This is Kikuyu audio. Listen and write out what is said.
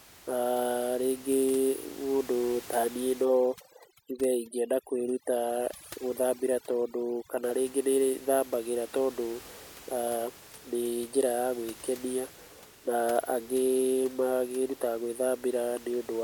na rĩngĩ mũndũ taniĩ no ithe ingĩenda kwĩruta gũthambĩra tondũ, kana rĩngĩ nĩndĩthambagĩra tondũ, nĩ njĩra ya gwĩkenia na angĩ, magĩrutaga gwĩthambĩra nĩtondũ